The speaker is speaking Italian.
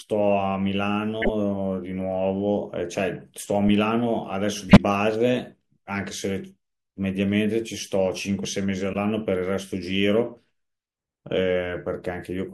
sto a Milano di nuovo, eh, cioè sto a Milano adesso di base, anche se mediamente ci sto 5-6 mesi all'anno per il resto giro. eh, perché anche io